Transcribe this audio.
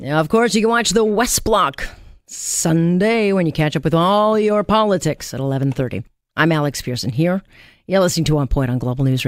now of course you can watch the west block sunday when you catch up with all your politics at 11.30 I'm Alex Pierson here. You're listening to On Point on Global News